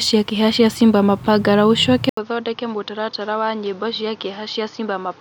cĩa kieha cĩa samba mapangala ucoke ũthondeke mũtaratara wa nyĩmbo cĩa kieha cĩa samba